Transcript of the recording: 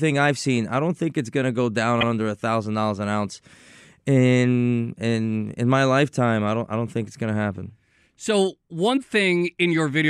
i've seen i don't think it's going to go down under a thousand dollars an ounce in in in my lifetime i don't i don't think it's going to happen so one thing in your videos